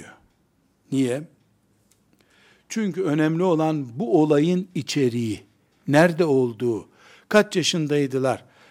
Niye? Çünkü önemli olan bu olayın içeriği, nerede olduğu, kaç yaşındaydılar,